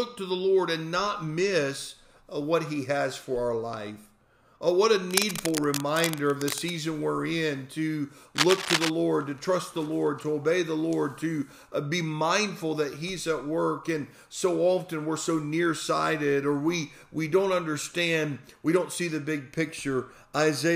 to the Lord and not miss uh, what He has for our life. Oh, what a needful reminder of the season we're in to look to the Lord, to trust the Lord, to obey the Lord, to uh, be mindful that He's at work. And so often we're so nearsighted or we, we don't understand, we don't see the big picture. Isaiah